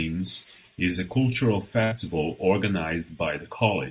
Happenings is the cultural festival organized by the college.